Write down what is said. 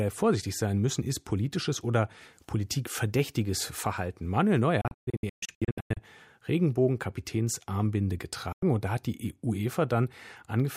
vorsichtig sein müssen, ist politisches oder politikverdächtiges Verhalten. Manuel Neuer hat bei den EM-Spielen eine Regenbogen-Kapitänsarmbinde getragen und da hat die UEFA dann angefangen